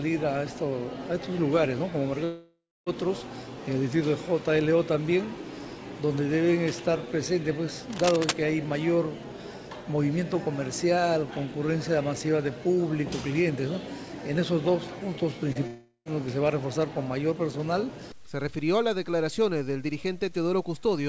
salir a, estos, lugares, como Mercado otros, en el distrito de JLO también, donde deben estar presentes, pues dado que hay mayor movimiento comercial, concurrencia masiva de público, clientes. En esos dos puntos principales donde se va a reforzar con mayor personal. Se refirió a las declaraciones del dirigente Teodoro Custodio,